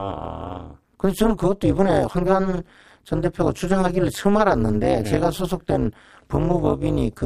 아. 아. 그래서 저는 그것도 이번에 황교안 전 대표가 주장하기를 처음 알았는데 네. 예. 제가 소속된 법무법인이